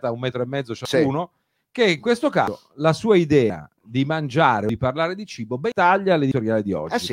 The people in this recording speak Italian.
a un metro e mezzo ciascuno, sì. che in questo caso la sua idea di mangiare o di parlare di cibo ben attaglia all'editoriale di oggi. Ah,